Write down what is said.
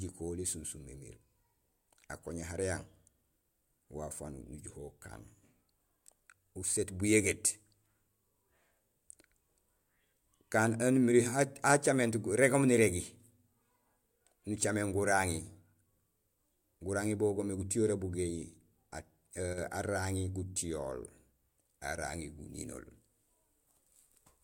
éjikohool ésunsuum émiir, akoña hara yang waaf wanunujuhé ukaan; uséét buyégét kaan aan haan umiré hacaménut gurégoom nirégi, nucaméén guraŋi; guraŋi bugo goomé gutiyoree gubugéhi; araŋi gutihool, araŋi guninool.